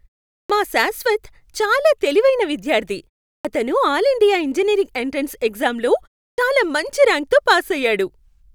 మా శాశ్వత్ చాలా తెలివైన విద్యార్థి! అతను ఆల్ ఇండియా ఇంజనీరింగ్ ఎంట్రన్స్ ఎగ్జామ్లో చాలా మంచి ర్యాంక్తో పాసయ్యాడు.